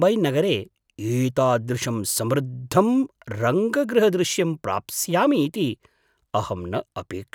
मुम्बैनगरे एतादृशं समृद्धं रङ्गगृहदृश्यं प्राप्स्यामि इति अहं न